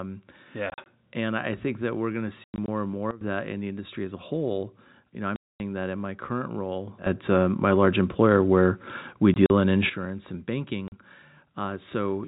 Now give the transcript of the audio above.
yeah. And I think that we're going to see more and more of that in the industry as a whole you know, I'm seeing that in my current role at uh, my large employer where we deal in insurance and banking. Uh, so,